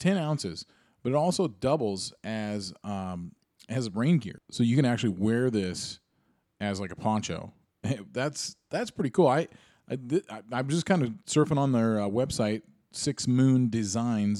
ten ounces, but it also doubles as um, as rain gear, so you can actually wear this as like a poncho. that's that's pretty cool. I, I, I am just kind of surfing on their uh, website sixmoondesigns.com